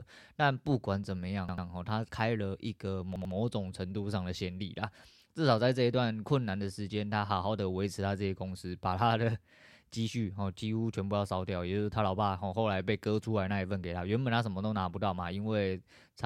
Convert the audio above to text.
但不管怎么样，哦，他开了一个某种程度上的先例啦，至少在这一段困难的时间，他好好的维持他这些公司，把他的。积蓄哦，几乎全部要烧掉，也就是他老爸哦，后来被割出来那一份给他。原本他什么都拿不到嘛，因为